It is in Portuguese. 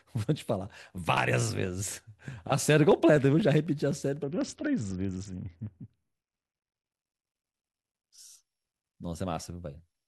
vou te falar, várias vezes. A série completa, eu Já repeti a série pelo menos três vezes, assim. Nossa, é massa, viu, velho?